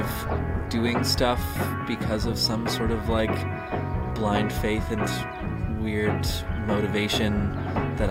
of doing stuff because of some sort of like blind faith and weird motivation that